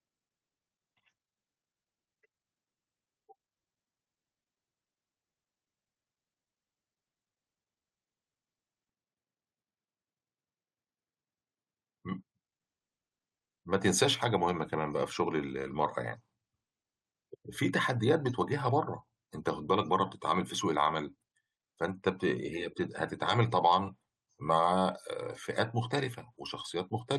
م- ما تنساش حاجه مهمه كمان بقى في شغل ال- المراه يعني في تحديات بتواجهها بره انت خد بالك بره بتتعامل في سوق العمل فانت بت... هي بت... هتتعامل طبعا مع آه، فئات مختلفه وشخصيات مختلفه